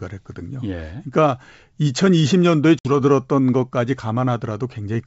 했거든요. 예. 그러니까 2020년도에 줄어들었던 것까지 감안하더라도 굉장히